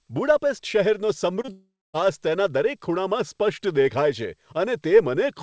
Budapest શહેરનો સમૃદ્ધ ઇતિહાસ તેના દરેક ખૂણામાં સ્પષ્ટ દેખાય છે અને તે મને